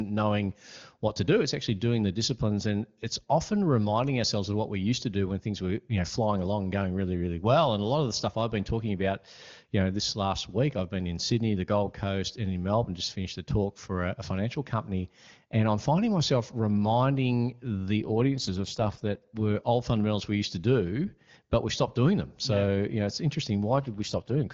knowing what to do, it's actually doing the disciplines. And it's often reminding ourselves of what we used to do when things were, you know, flying flying along and going really, really well. And a lot of the stuff I've been talking about, you know, this last week, I've been in Sydney, the Gold Coast, and in Melbourne, just finished a talk for a, a financial company and I'm finding myself reminding the audiences of stuff that were old fundamentals we used to do, but we stopped doing them. So, yeah. you know, it's interesting. Why did we stop doing them? Because